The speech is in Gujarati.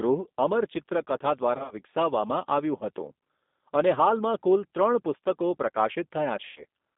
ગૃહ અમર ચિત્ર કથા દ્વારા વિકસાવવામાં આવ્યું હતું અને હાલમાં કુલ ત્રણ પુસ્તકો પ્રકાશિત થયા